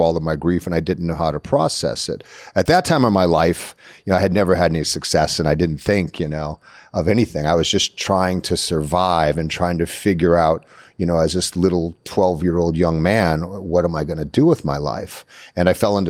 swallowed my grief and I didn't know how to process it. At that time of my life, you know, I had never had any success and I didn't think, you know, of anything. I was just trying to survive and trying to figure out, you know, as this little 12 year old young man, what am I going to do with my life? And I fell into